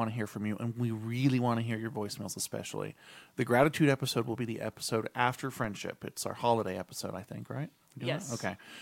to hear from you and we really want to hear your voicemails, especially. The gratitude episode will be the episode after friendship. It's our holiday episode, I think, right? Yes. That? Okay.